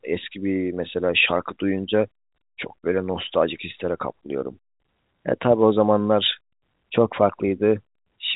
eski bir mesela şarkı duyunca çok böyle nostaljik hislere kapılıyorum. E tabii o zamanlar çok farklıydı. Şimdi